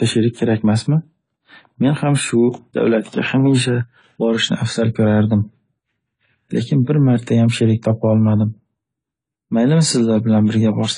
sherik kerakmasmi? Men ham shu davlatga hamisha borishni afzal ko’rardim. Lekin bir martayam sherik topa olmadim. Maylimi, sizlar bilan birga